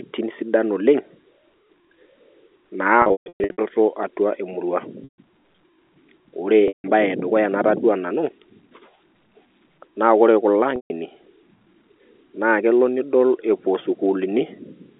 isiaitin sidan oleng nau eretoto atua emurua, ore embaye edukuya natadua nanu naa wore kulo ang'eni naa kelo nidol epuo isukuluni